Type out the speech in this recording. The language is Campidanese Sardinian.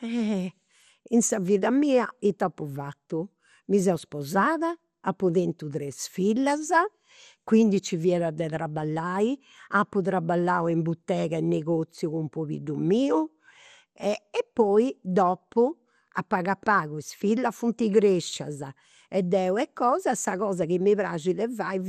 In sa vida mia ita apu fatu, mi seu sposada, apu tentu tres fillas, quindi nci fiat de traballai, apu traballau in butega, in negoziu cun pobiddu miu. Poi dopu, a pagu a pagu, is fillas funt crescias, e deu e cosa sa cosa chi mi prait a fai